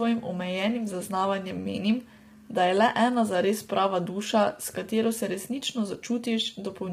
svojim omejenim zaznavanjem menim, da je le ena zares prava duša, s katero se resnično začutiš,